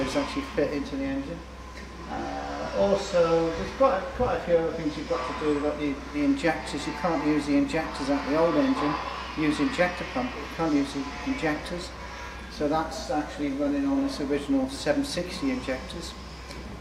those actually fit into the engine. Uh, also, there's quite a, quite a few other things you've got to do, about the, the injectors. You can't use the injectors at the old engine. Use injector pump, but you can't use the injectors. So that's actually running on its original 760 injectors.